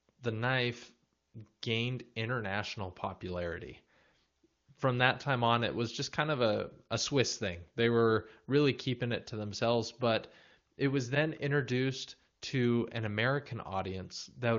the knife gained international popularity. From that time on, it was just kind of a, a Swiss thing. They were really keeping it to themselves, but it was then introduced to an American audience that would